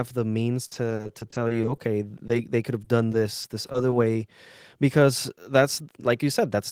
have the means to to tell you okay they they could have done this this other way because that's like you said that's